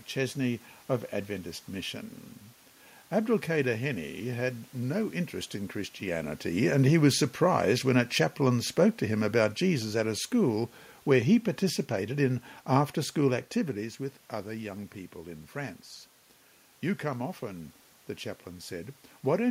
McChesney of Adventist Mission. Abdulkader Henny had no interest in Christianity, and he was surprised when a chaplain spoke to him about Jesus at a school where he participated in after school activities with other young people in France. You come often, the chaplain said. Why don't